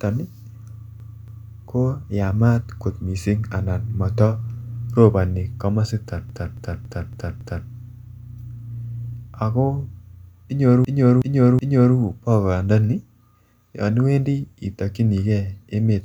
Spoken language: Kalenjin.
ko yamat kot mising' anan mataropani komosita ako inyoru bakoyondoni yon iwendi itokchinigei